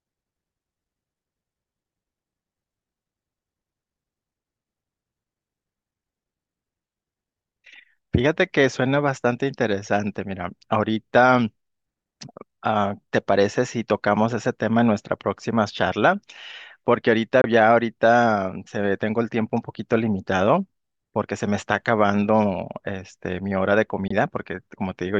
Fíjate que suena bastante interesante. Mira, ahorita Ah, ¿te parece si tocamos ese tema en nuestra próxima charla? Porque ahorita ya ahorita se ve, tengo el tiempo un poquito limitado porque se me está acabando este mi hora de comida porque como te digo